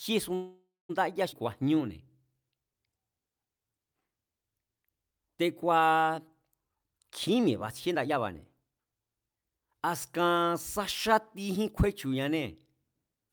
ndáyá ku̱a̱jñúne̱. Te̱kua̱ nkjín mi̱e̱ batjíe xi ndáyába̱ne̱ askan sa xátíjín kjúechu̱ñanée̱,